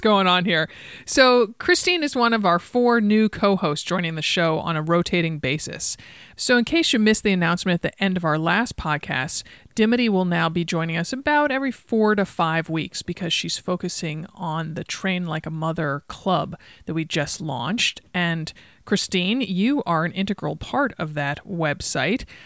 going on here. So Christine is one of our four new co-hosts joining the show on a rotating basis. So in case you missed the announcement at the end of our last podcast, Dimity will now be joining us about every four to five weeks because she's focusing on the Train Like a Mother club that we just launched and Christine, you are an integral part of that website.